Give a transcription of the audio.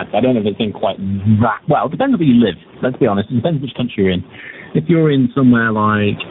but I don't know if it's been quite that. Well, it depends where you live. Let's be honest. It depends which country you're in. If you're in somewhere like